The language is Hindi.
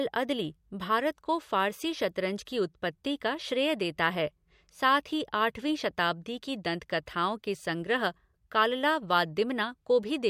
अदली भारत को फ़ारसी शतरंज की उत्पत्ति का श्रेय देता है, साथ ही आठवीं शताब्दी की दंतकथाओं के संग्रह कालला वा दिमना को भी